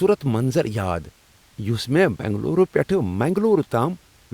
منظر یاد یس مےٚ بنگلورو پٮ۪ٹھ منگلورو تام